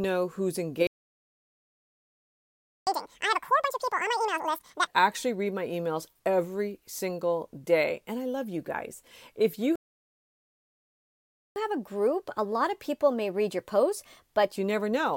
know who's engaging. I have a core bunch of people on my email list that actually read my emails every single day. And I love you guys. If you have a group, a lot of people may read your posts, but you never know.